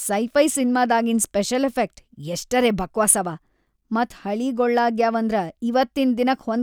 sci-fi ಸಿನ್ಮಾದಾಗಿನ್‌ special effect ಎಷ್ಟರೇ ಬಕ್ವಾಸವ ಮತ್‌ ಹಳೀಗೊಳ್ಳಾಗ್ಯಾವಂದ್ರ ಇವತ್ತಿನ್ ದಿನಕ್